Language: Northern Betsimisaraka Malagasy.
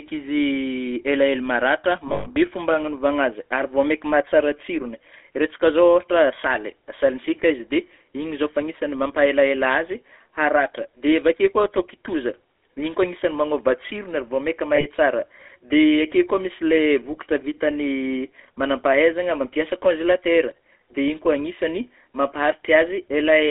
k'izy elaela maratra, maro be fômba agnanôvagna azy, ary vao maiky mahatsara tsirony, raisintsika zao saly, salintsika izy de, igny zao efa agnisany mampaelaela azy haratra ,dia avy akeo, kôa atao kitoza, igny kôa agnisany magnova tsirony ary vao maiky mihe tsara, dia akeo kôa misy ilay vôkatra vitan'ny manam-pahaizana mampiasa congélateur, dia igny kôa anisany mapaharitra azy elaela,